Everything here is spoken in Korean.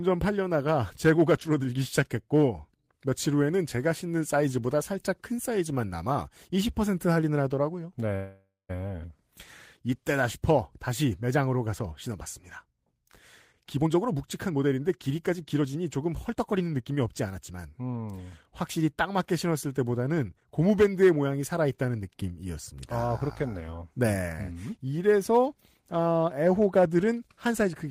팔려나가 재고가 줄어들기 시작했고 며칠 후에는 제가 신는 사이즈보다 살짝 큰 사이즈만 남아 20% 할인을 하더라고요. 네. 이때다 싶어 다시 매장으로 가서 신어봤습니다. 기본적으로 묵직한 모델인데 길이까지 길어지니 조금 헐떡거리는 느낌이 없지 않았지만 음. 확실히 딱 맞게 신었을 때보다는 고무밴드의 모양이 살아있다는 느낌이었습니다. 아 그렇겠네요. 네, 음. 이래서 어, 애호가들은 한 사이즈